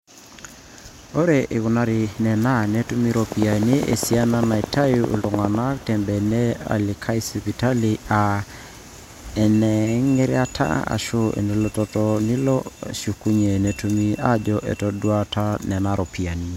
ore eing'uraki nena, netumi iropiyiani esiana naaitau oltung'ani tembene alakie sipitali aa enengiragata aashu enelototo nilo nishukunye netumi aajo etadoutuo nena ropiyiani